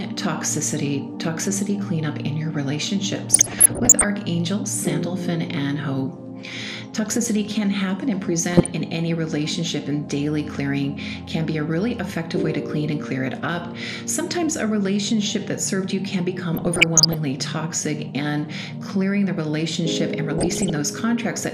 toxicity, toxicity cleanup in your relationships with Archangel Sandalphon and Hope. Toxicity can happen and present in any relationship, and daily clearing can be a really effective way to clean and clear it up. Sometimes a relationship that served you can become overwhelmingly toxic, and clearing the relationship and releasing those contracts that